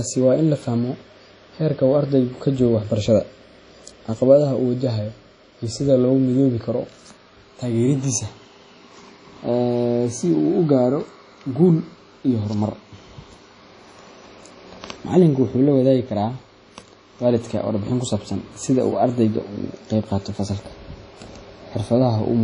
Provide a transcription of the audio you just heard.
waa in la fahmo heerka uu ardaygu ka joogo waxbarashada, caqabadaha uu wajahayo, iyo sida loogu midoobi karo taageeradiisa si uu u gaaro guul iyo horumar. Macalinka wuxuu la wadaagi karaa waalidka warbixin ku saabsan sida uu ardaygu uga qeybqaato fasalka, xirfadaha uu